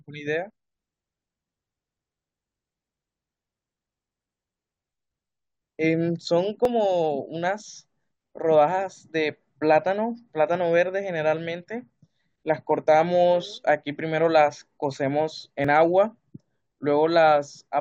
alguna idea. Em, son como unas rodajas de plátano, plátano verde generalmente. Las cortamos, aquí primero las cocemos en agua, luego las